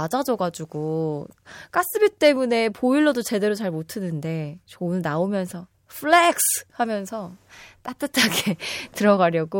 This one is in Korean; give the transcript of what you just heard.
낮아져가지고, 가스비 때문에 보일러도 제대로 잘 못 트는데, 저 오늘 나오면서, 플렉스! 하면서, 따뜻하게 들어가려고